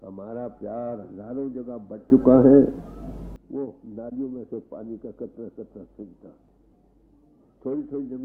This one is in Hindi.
हमारा प्यार हजारों जगह बच चुका है वो नालियों में से पानी का कतरा कतरा सिंकता थोड़ी थोड़ी जमी